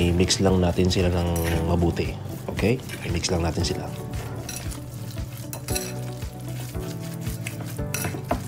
i-mix lang natin sila ng mabuti. Okay? I-mix lang natin sila.